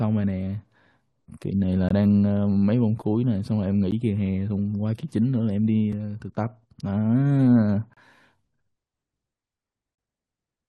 xong rồi nè kỳ này là đang ờ, mấy môn cuối nè xong rồi em nghỉ kỳ hè xong qua kỳ chính nữa là em đi ờ, thực tập à,